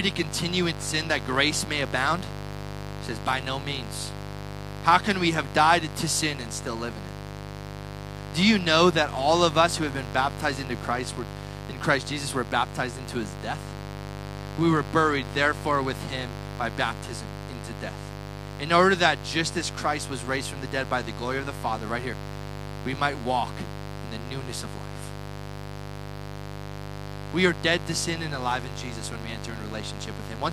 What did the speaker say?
to continue in sin that grace may abound? He says, By no means. How can we have died to sin and still live in it? Do you know that all of us who have been baptized into Christ were in Christ Jesus were baptized into his death? We were buried therefore with him by baptism into death. In order that just as Christ was raised from the dead by the glory of the Father right here, we might walk in the newness of life. We are dead to sin and alive in Jesus when we enter in relationship with Him. Once